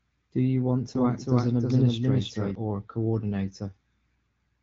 Do you want to act as administrator or coordinator?